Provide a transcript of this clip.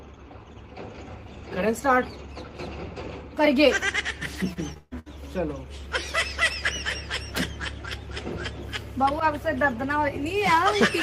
करें स्टार्ट कर गए चलो बाबू आपसे दर्द ना नहीं यार